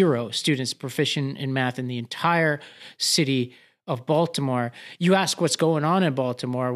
zero students proficient in math in the entire city of Baltimore. You ask what's going on in Baltimore,